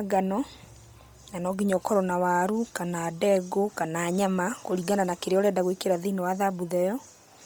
ngano, na no nginya ũkorwo na waru, kana ndengũ, kana nyama, kũringana na kĩrĩa ũrenda gwĩkĩra thĩiniĩ wa thambutha ĩyo.